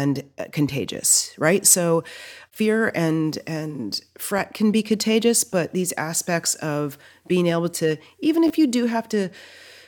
uh, contagious, right? So fear and and fret can be contagious, but these aspects of being able to, even if you do have to